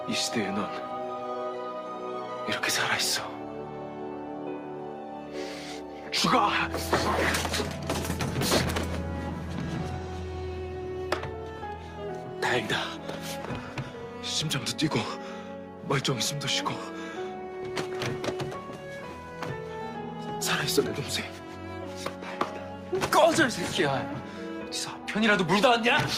이 시대에 넌 이렇게 살아있어. 죽어! 다행이다. 심장도 뛰고 멀쩡히 숨도 쉬고 살아있어 내 동생. 꺼져 이 새끼야. 어디서 편이라도 물다 왔냐?